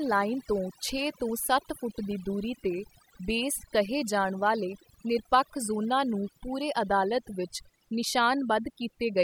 line ਤੋਂ ਛੇ ਤੋਂ ਸੱਤ ਫੁੱਟ ਦੀ ਦੂਰੀ 'ਤੇ, 'ਬੇਸ' ਕਹੇ ਜਾਣ ਵਾਲੇ ਨਿਰਪੱਖ ਜ਼ੋਨਾਂ ਨੂੰ ਪੂਰੇ ਅਦਾਲਤ ਵਿੱਚ ਨਿਸ਼ਾਨਬੱਧ ਕੀਤੇ